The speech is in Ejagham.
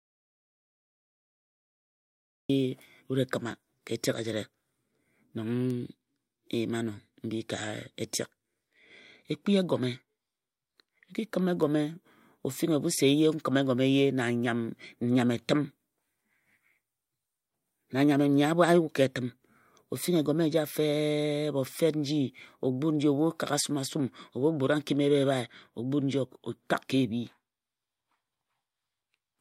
wut e kǝm a ka etek ejǝre nong e e yima ano mbi ka etek. E kpi Egome. E ki kǝm egome o ifnghi ebhu se n kǝma egome eye na nnyam etǝm na nnyam nyi a yue ka etǝm, o finghi egome eja feep o fet nji o gbut nji Ebhu o kagha a sum a sum, Ebhu o gbura nkim ebhae ebhae o gbut nji okak ka ebhi.